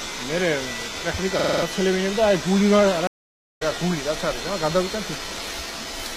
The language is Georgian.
მე რეკლიკას მოვაცელებინებ და აი გული რა გული რაც არის, რა გადავიტანთ ის.